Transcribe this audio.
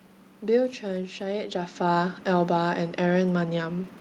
Bill Chen Syed Jaafar Albar and Aaron Maniam